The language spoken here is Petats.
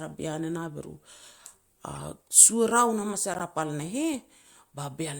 a bean e nah, be ru sua raon hamas er a pal ne heh, ba bean